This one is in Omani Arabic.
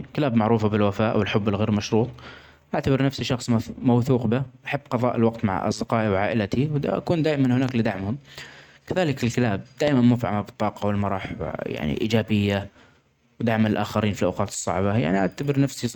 .الكلاب معروفه بالوفاء والحب الغير مشروط, اعتبر نفسي شخص مث_موثوق به, احب قظاء الوقت مع اصدقائئ وعائلتي وده اكون هناك دائما لدعمهم, كذلك الكلاب دايما مفعمه بالطاقه والمرح, و يعني ايجابيه, دعم الاخرين في الاوقات الصعبه, يعني اعتبر نفسي